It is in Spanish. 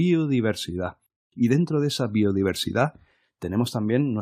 biodiversidad. Y dentro de esa biodiversidad tenemos también